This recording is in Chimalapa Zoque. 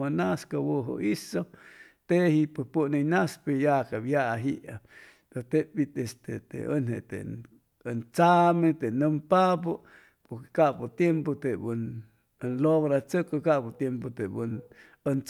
nas ca wʉjʉ hizʉ teji pʉn hʉy nas ya ap yajiam tep pi te ʉnje ʉn tzame te nʉmpapʉ capʉ tiempu tep ʉn lograchʉcʉ capʉ tiempu tep ʉn